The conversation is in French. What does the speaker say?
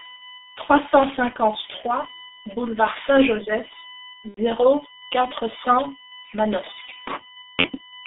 trois cent cinquante-trois boulevard Saint-Joseph, zéro quatre, cent, Manosque